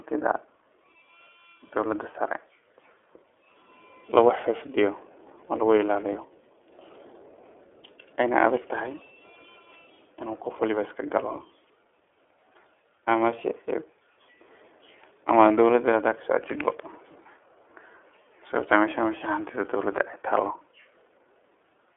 hantida dowlada sare lagu xifdiyo oo lagu ilaaliyo, waayna adag tahay in qof walibo iska galo ama dowlada hadaa kasocotid waxaa yeele meeshan waa meesha hantida dowlada taalo